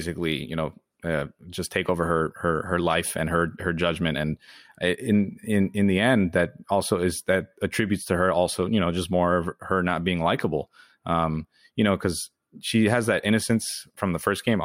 basically, you know, uh, just take over her her her life and her her judgment. And uh, in in in the end, that also is that attributes to her also, you know, just more of her not being likable. Um, you know, because she has that innocence from the first game.